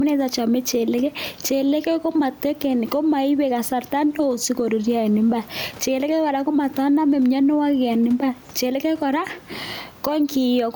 amunee sochome chelegee chelegee komoibe kasarta neoo sikoruryo en mbar chelege kora komotonome mionuokik en mbar chelege kora konkiyoo